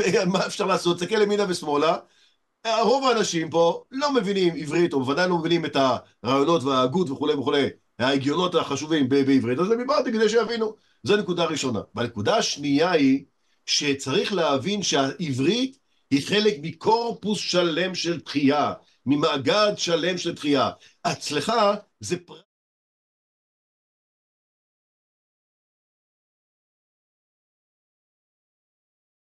מה אפשר לעשות? תסתכל ימינה ושמאלה. רוב האנשים פה לא מבינים עברית, או בוודאי לא מבינים את הרעיונות וההגות וכולי וכולי. ההגיונות החשובים בעברית, אז דיברתי כדי שיבינו. זו נקודה ראשונה. והנקודה השנייה היא שצריך להבין שהעברית היא חלק מקורפוס שלם של תחייה, ממאגד שלם של תחייה. אצלך זה פרט אחד בלבד, אצלי זה לא ככה, אצלי זה חלק ממאגר, ואם מבחינתי התורה תימצא מופסדת,